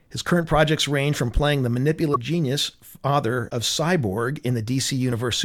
His current projects range from playing the manipulative genius father of Cyborg in the DC Universe